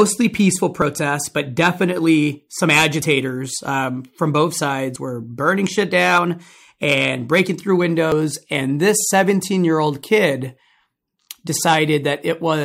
mostly peaceful protests, but definitely some agitators um, from both sides were burning shit down and breaking through windows. And this 17 year old kid decided that it